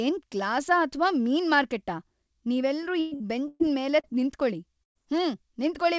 ಇದೇನ್ ಕ್ಲಾಸಾ ಅಥ್ವಾ ಮೀನ್ ಮಾರ್ಕೆಟ್ಟಾ? ನೀವೆಲ್ರೂ ಈಗ ಬೆಂಚಿನ್ ಮೇಲೆದ್ದ್‌ ನಿಂತ್ಕೊಳಿ, ಹೂಂ! ನಿಂತ್ಕೊಳಿ